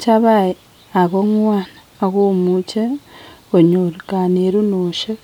chabai ak ko ng'wan ak komuche konyor kanerunoshek